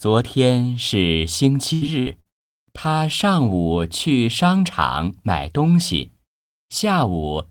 昨天是星期日，他上午去商场买东西，下午